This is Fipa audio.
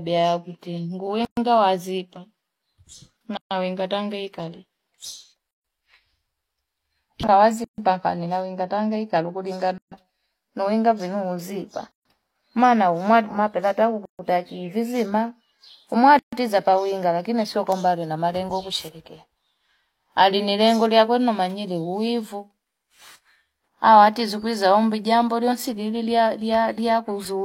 tabia yakuti uwinga wazizanawenga tanguikali, ngawazi papi nawenga tanguika nikubinga. Hapuhitakia, iyon siati kushilikia kuliyanoya kushilikia oku wa mani, kunu yali namarengo yao. Koho uwinga, ukutu uinga, uazipa. mana umwanu mape twalukuta tivi zima mwati si kawinga lakini sio kwamba namalengo kusherekea alinilengelekea ukulingulia manyele uwivu, aawati sikuhizi awombi jambo nlio silivilia lia lia kwa uzuni.